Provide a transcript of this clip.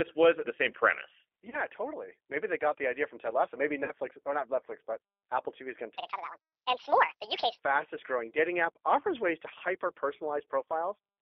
this was the same premise. Yeah, totally. Maybe they got the idea from Ted Lasso. Maybe Netflix, or not Netflix, but Apple TV is going to take a cut of that one. And S'more, the UK's fastest growing dating app, offers ways to hyper personalize profiles